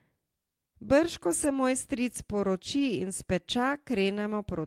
Brž ko se moj stric poroči in speča, krenemo